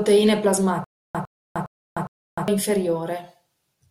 proteine plasmatiche inferiore.